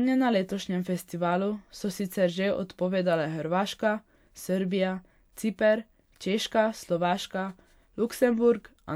na letošnjem festivalu so sicer že odpovedale Hrvaška, Srbija, Ciper, Češka, Slovaška, Luksemburg,